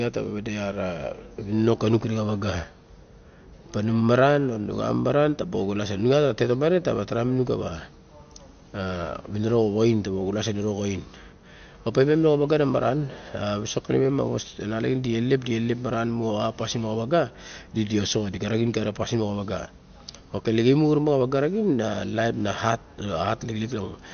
ita ta ba vade a mininong kanung kure ka waga. Opa numamaran o nu ka mamaran nung iat a tot tomare ta ba vovora ain ta wa oxulas a niro xa ain. Okay ime no xa waga na maran. A visok ma nalagin di elelep maran mu a pasin mo xa waga. Ok lekimu kurumaxa wa ga xin a laip na hat na hat lixilik